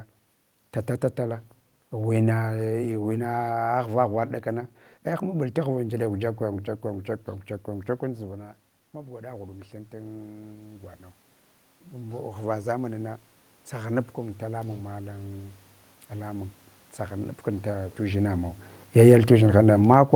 tata tatala, gluena ghva ghvaɗ dakana, a hmabul ta ghva njiɗak ngulakura, napfakwa, ngusakwa ngusakwa, ngiyakwa an dʒuvuna. Hambu givaɗa ghuɗun thantan gwaɗnaw. Ghva zamanina tsaghnanab kun tala mun malan alamun tsaghanab kun tie dʒina mawa. Yayal tudʒinhana makwa